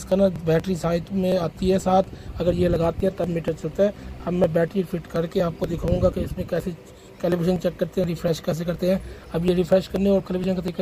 इसका ना battery size में आती है साथ अगर ये लगाती है तब मीटर चलता है अब मैं बैटरी फिट करके आपको दिखाऊंगा कि इसमें कैसे कैलिब्रेशन चेक करते हैं रिफ़्रेश कैसे करते हैं अब ये रिफ़्रेश करने और कैलिब्रेशन का तरीका